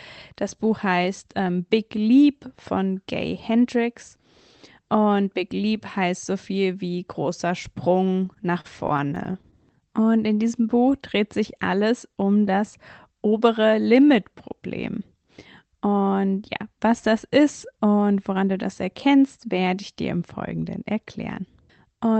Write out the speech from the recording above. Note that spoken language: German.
Das Buch heißt ähm, Big Leap von Gay Hendrix. Und Big Leap heißt so viel wie großer Sprung nach vorne. Und in diesem Buch dreht sich alles um das obere Limit-Problem. Und ja, was das ist und woran du das erkennst, werde ich dir im Folgenden erklären. Und